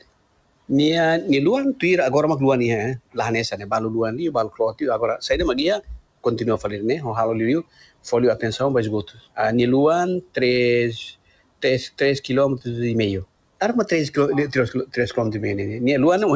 ni ni luan tuir agora mak luan ni ha eh? lah nesa ne balu luan ni agora sai de magia continua falir né o halo liu folio atenção mas goto ni luan 3 3 3 km e meio Arma 3 kilo, 3, 3 km di mana ni. Ni luar ni